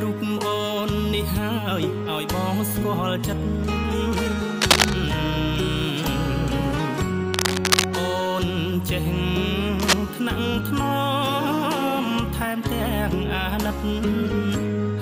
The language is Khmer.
រូបអូននេះហើយឲ្យបងស្គាល់ចិត្តអូនចេះថ្នាក់ថ្នមថែមទាំងអាណិត